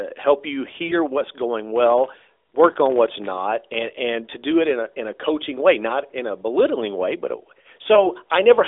help you hear what's going well, work on what's not, and and to do it in a in a coaching way, not in a belittling way, but. A, so I never